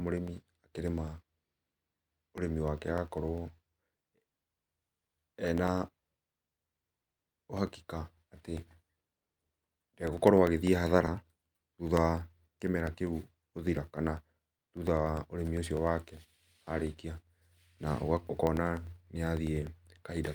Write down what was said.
mũrĩmi akĩrĩma ũrĩmi wake agakorwo ena uhakika atĩ ndegũkorwo agĩthiĩ hathara thũtha wa kĩmera kĩũ gũthĩra, kana thũtha wa ũrĩmi ũcio wake arĩkĩa na ũkona nĩathiĩ kahinda